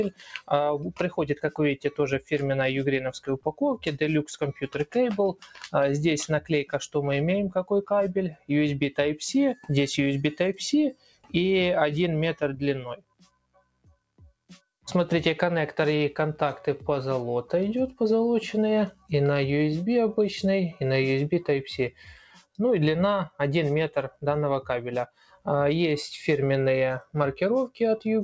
А, приходит, как вы видите, тоже в фирменной югреновской упаковке Deluxe Computer Cable. А, здесь наклейка, что мы имеем, какой кабель. USB Type-C, здесь USB Type-C и 1 метр длиной. Смотрите, коннектор и контакты позолота идет, позолоченные. И на USB обычный, и на USB Type-C. Ну и длина 1 метр данного кабеля. А, есть фирменные маркировки от